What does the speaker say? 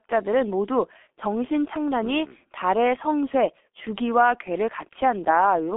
학자들은 모두 정신 착란이 음. 달의 성쇠, 주기와 괴를 같이 한다 이렇게